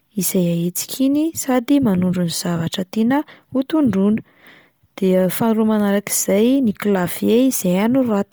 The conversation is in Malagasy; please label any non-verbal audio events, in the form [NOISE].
izay ahetsika iny sady manondro ny zavatra tiana hotondroana, de [HESITATION] faharoa manarak'izay ny clavier izay anoratana